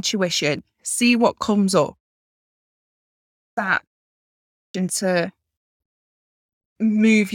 intuition, see what comes up that to move